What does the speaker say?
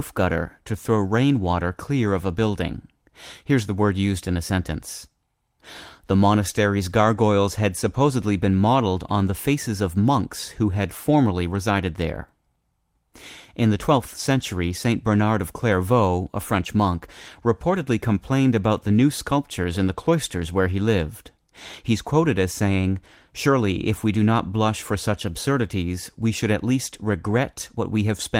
gutter to throw rainwater clear of a building. Here's the word used in a sentence. The monastery's gargoyles had supposedly been modeled on the faces of monks who had formerly resided there. In the 12th century, St. Bernard of Clairvaux, a French monk, reportedly complained about the new sculptures in the cloisters where he lived. He's quoted as saying, Surely, if we do not blush for such absurdities, we should at least regret what we have spent